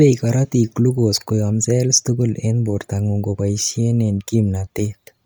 ibei korotik glucose koyom cells tugul en bortangung koboishen en kimnatet